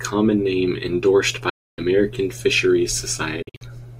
common name endorsed by American Fisheries Society.